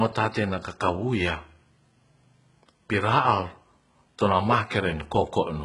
motate na piraal tora makerenkoko no